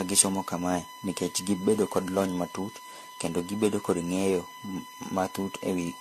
gisomo kamae nikech gibedo kod lony matut kendo gibedo kod ng'eyo matut ewii